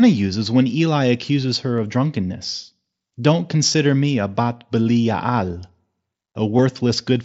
uses when Eli accuses her of drunkenness. Don't consider me a bat belial, a worthless good